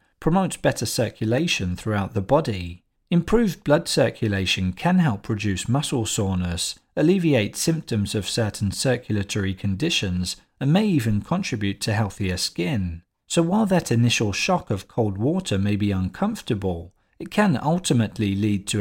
promotes better circulation throughout the body. Improved blood circulation can help reduce muscle soreness, alleviate symptoms of certain circulatory conditions, and may even contribute to healthier skin. So, while that initial shock of cold water may be uncomfortable, it can ultimately lead to